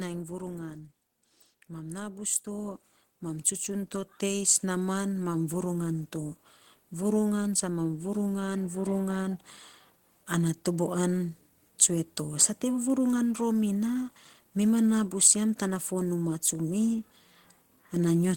nai vurungan, mam nas bus to mam tsuntsun to teis naaman ma vurungan to vurungan sa mam vurungan, vurungan ana toboan tsue to sa te vurungan romi na mi ma naa bus yam tana fo numaa tsumi na nyo